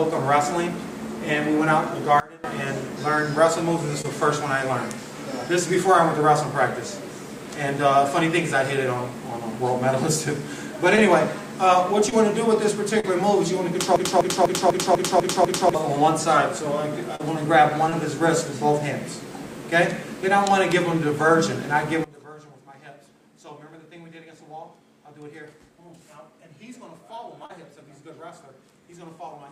book on wrestling. And we went out in the garden and learned wrestling moves, and this was the first one I learned. This is before I went to wrestling practice. And uh, funny thing is I hit it on, on a world medalist too. But anyway, uh, what you want to do with this particular move is you want to control up on one side. So I, I want to grab one of his wrists with both hands. Okay? Then I want to give him diversion, and I give him diversion with my hips. So remember the thing we did against the wall? I'll do it here. Mm, and he's going to follow my hips. If he's a good wrestler, he's going to follow my hips.